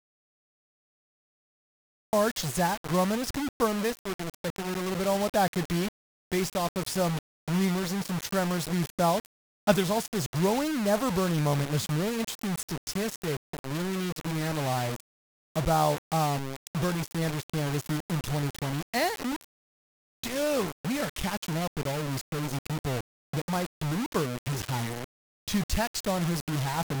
March. Zach Graumann has confirmed this. We're going to speculate a little bit on what that could be based off of some rumors and some tremors we've felt. Uh, there's also this growing never Bernie moment. There's some really interesting statistics that really need to be analyzed about um, Bernie Sanders' candidacy in 2020. And dude, we are catching up with all of these crazy people that Mike Bloomberg has hired to text on his behalf and